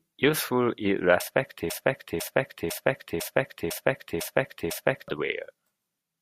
useful irrespective hardware.